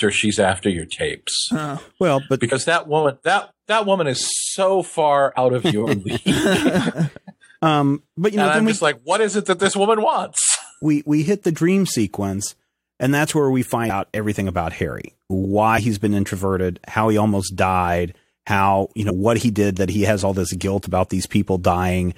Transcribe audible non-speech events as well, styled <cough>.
her. She's after your tapes." Uh, well, but because that woman that that woman is so far out of your <laughs> league. <laughs> um, but you know, and then I'm we, just like, what is it that this woman wants? <laughs> We we hit the dream sequence, and that's where we find out everything about Harry, why he's been introverted, how he almost died, how you know what he did that he has all this guilt about these people dying,